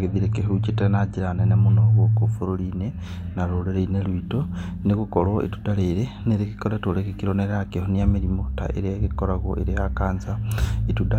rĩkĩhunjĩte na njĩra nene mũno gũkũ bũrũri-inĩ na rũrĩrĩ-inĩ rwitũ nĩgũkorwo itunda rĩrĩ nĩ rĩgĩkoretwo rĩgĩkĩrwo nĩ rĩrakĩhonia mĩrimũ ta ĩrĩa igĩkoragwo ĩrĩ ya Cancer ,itunda